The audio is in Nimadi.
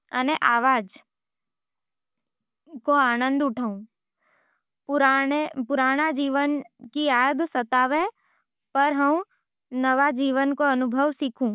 अने आवाज रो आनंद उठावूं। पुराने जीवन री याद सतावै, पर मैं नवा अनुभव सीखूं